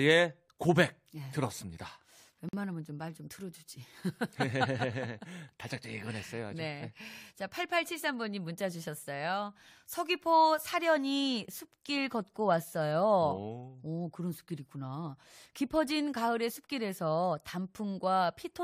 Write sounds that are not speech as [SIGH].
고백 예. 들었습니다. 웬만하면 좀 말좀 좀 들어주지. [LAUGHS] [LAUGHS] 달짝지근했어요. 네. 네. 자, 8873번님 문자 주셨어요. 서귀포 사련이 숲길 걷고 왔어요. 오. 오, 그런 숲길 있구나. 깊어진 가을의 숲길에서 단풍과